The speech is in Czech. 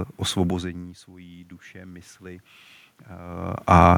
osvobození svojí duše, mysli eh, a